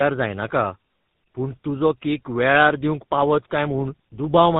जायनाका, पूण तुजो केक वेळार दिवंक पावत काय म्हूण दुबाव